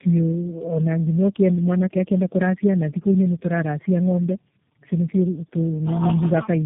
Uthie ana nginya ukienda mwanake akienda kuracia and thiku ino nituraracia ng’ombe. icio nicio nu twina faida